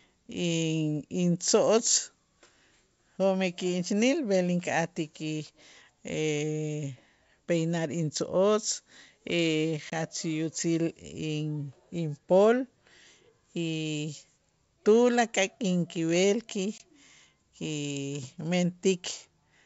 in- intzo'otz jo'mij ki'ichnil b'el inka'aj ti ki peinar intzo'otz jach yutzil in- inpol y tulakal k'in kib'el ki- kimentik